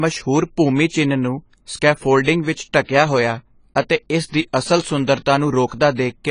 ਮਸ਼ਹੂਰ ਭੂਮੀ ਚਿੰਨ੍ਹ ਨੂੰ ਸਕੈਫੋਲਡਿੰਗ ਵਿੱਚ ਢੱਕਿਆ ਹੋਇਆ ਅਤੇ ਇਸ ਦੀ ਅਸਲ ਸੁੰਦਰਤਾ ਨੂੰ ਰੋਕਦਾ ਦੇਖ ਕੇ